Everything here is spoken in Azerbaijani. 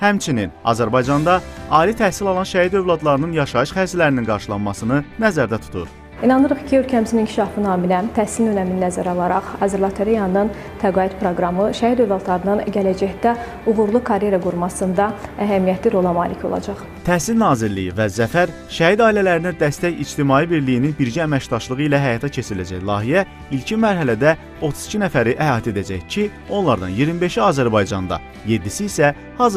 həmçinin Azərbaycanda ali təhsil alan şəhid övladlarının yaşayış xərclərinin qarşılanmasını nəzərdə tutur. İnanırıq ki, ölkəmizin inkişafı naminə təhsilin önəmini nəzərə alaraq Azərlateriyanın təqaüd proqramı şəhid övladlarının gələcəkdə uğurlu karyera qurmasında əhəmiyyətli rola malik olacaq. Təhsil Nazirliyi və Zəfər şəhid ailələrinə dəstək ictimai birliyinin birgə əməkdaşlığı ilə həyata keçiriləcək layihə ilkin mərhələdə 32 nəfəri əhatə edəcək ki, onlardan 25-i Azərbaycanda, 7-si isə hazırda